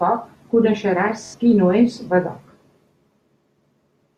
foc coneixeràs qui no és badoc.